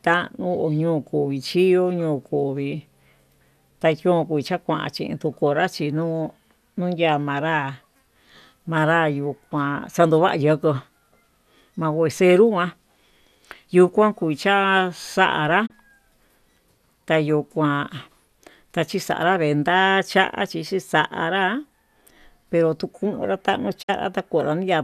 ñoitanu kovii ñoo, kovichiyo yuu kovii tayio kucha kuan konra chindó nuu yamanrá manra yuu kuan xandova'a yoko'o, makuexenru njuán yuu kuan kucha'a xanrá'a tayuu kuan taxuxanra kuentá chí xixanrá pero tukundu chaucha tuu konron ndiá